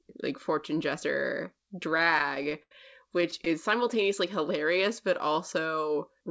like fortune jester drag, which is simultaneously hilarious but also